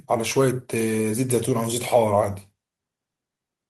على شويه آه، زيت زيتون او زيت حار عادي